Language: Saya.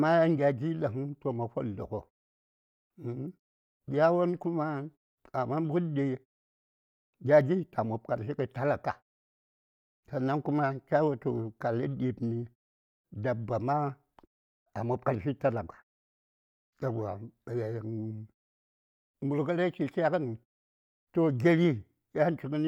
amma yan gya gi ɗa həŋ toh ma fol ɗoŋo? uhm yawon kuma aman mbutɗi gya gin ta mob karfi talaka sannan kuma kya wultu kasəŋ ɗi:bni dabba ma a mob karfi talaka aeywa aey murgə rashi tlyagəni toh gyeri yan chi gəni